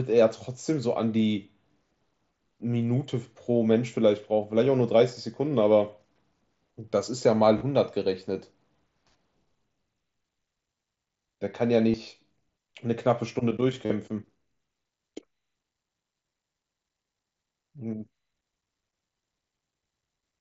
er ja trotzdem so an die Minute pro Mensch vielleicht brauchen. Vielleicht auch nur 30 Sekunden, aber das ist ja mal hundert gerechnet. Der kann ja nicht eine knappe Stunde durchkämpfen.